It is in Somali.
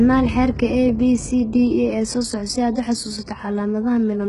xeerka ABCDE ee soo socda si aad u xasuusato calaamadaha